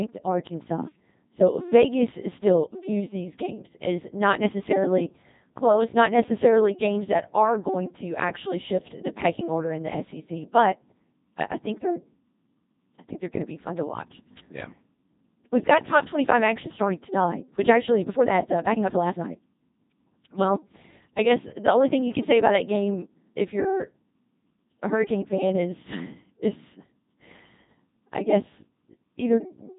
Arkansas. So Vegas still views these games as not necessarily close, not necessarily games that are going to actually shift the pecking order in the SEC, but I, think they're I think they're going to be fun to watch. Yeah. We've got top 25 action starting tonight, which actually before that uh, backing up to last night. Well, I guess the only thing you can say about that game if you're a Hurricane fan is is I guess either